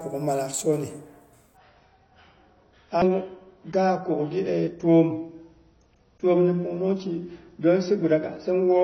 kuk malaak sauni. Am ga gukgi twom twom ni pungnungki. Dongsi gudaga sin wook.